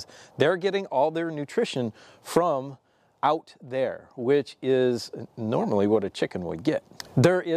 they're getting all their nutrition from out there, which is normally what a chicken would get. There is